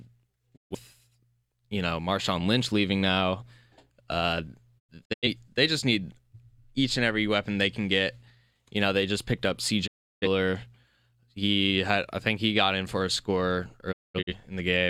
with you know Marshawn Lynch leaving now. Uh, they need they just need each and every weapon they can get. You know, they just picked up C.J. Spiller. He had I think he got in for a score early in the game